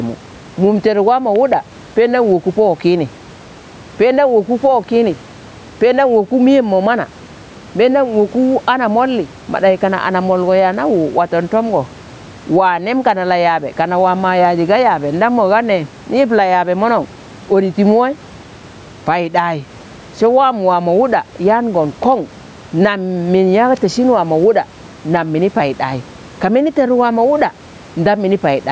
mu mum teɗuk waamo wuɗa Pendan woku Po woki ni, Pendan woku Po wokini, Pendan woku miyem mo mana, pendan woku ana molli, mo ɗanyi kana anamolgo yaana u̱u waton tomgo wa̱a nem kana la yạabe, kana waa mo waa mo waa yaazi ga yaabe ndam mo yaa ne nyip layạabe munun, oni ti muwai Paiɗai se waam waamo wuɗa yaangon kon nam min yaa tesin waa mo wuɗa nam mini Paiɗai, ka mini teduk waamo wuɗa ndam mini Paiɗai.